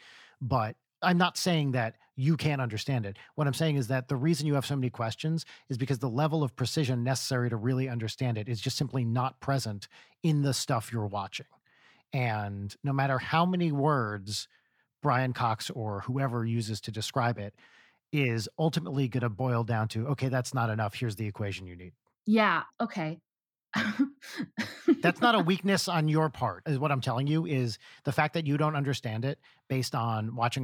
but I'm not saying that you can't understand it. What I'm saying is that the reason you have so many questions is because the level of precision necessary to really understand it is just simply not present in the stuff you're watching. And no matter how many words Brian Cox or whoever uses to describe it is ultimately going to boil down to okay, that's not enough. Here's the equation you need. Yeah. Okay. That's not a weakness on your part, is what I'm telling you. Is the fact that you don't understand it based on watching